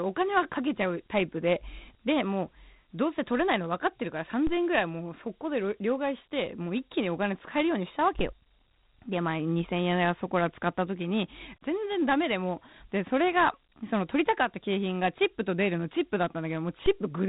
ど、お金はかけちゃうタイプで、で、もう、どうせ取れないの分かってるから3000円ぐらいもう速攻で両替して、もう一気にお金使えるようにしたわけよ。で、まあ、2000円やそこら使った時に、全然ダメでも、で、それが、その取りたかった景品がチップとデールのチップだったんだけど、もうチップぐ